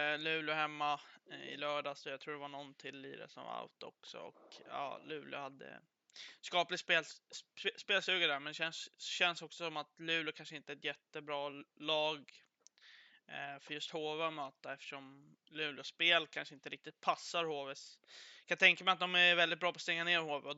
Luleå hemma eh, i lördags jag tror det var någon till lirare som var out också. Och ja, Luleå hade skaplig spelsugare där, men det känns, känns också som att Luleå kanske inte är ett jättebra lag för just HV att möta eftersom Luleås spel kanske inte riktigt passar HVs. Jag kan tänka mig att de är väldigt bra på att stänga ner HV och